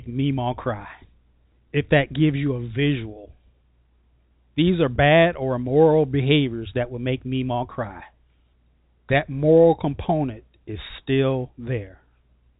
meemaw cry. If that gives you a visual, these are bad or immoral behaviors that will make meemaw cry. That moral component is still there.